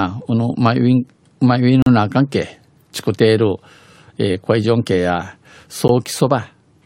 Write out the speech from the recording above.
はこのマイウィンマイウィンの中関係チコテール、えー、イジョン系や早期そば